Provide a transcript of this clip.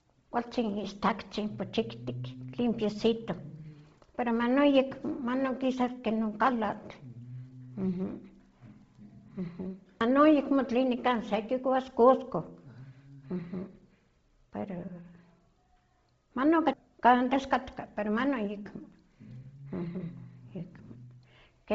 Kualtzin istaktzin pochiktik limpiecito, pero manon yekmo manon kisa kenon kalatl. Manon tleno kan sekikuas cosco, pero manon antes katka pero manon yekmo, yekmo,